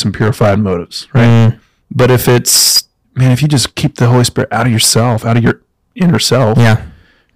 some purified motives, right? Mm. But if it's man, if you just keep the Holy Spirit out of yourself, out of your inner self, yeah,